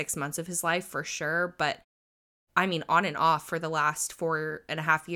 six months of his life for sure, but I mean, on and off for the last four and a half